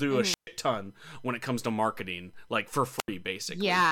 do mm-hmm. a shit ton when it comes to marketing, like for free, basically. Yeah.